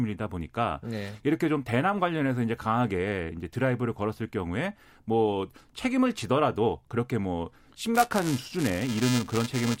시스이다 보니까 네. 이렇게 좀 대남 관련해서 이제 강하게 이제 드라이브를 걸었을 경우에 뭐 책임을 지더라도 그렇게 뭐 심각한 수준에 이르는 그런 책임을